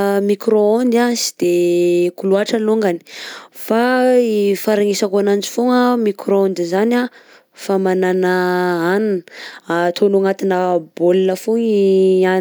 micro-ondes sy de haiko loatra alongany fa i faharegnesako ananjy foagna micro-ondes izany anh famanana hanina, atanao agnatinà bôla foagna i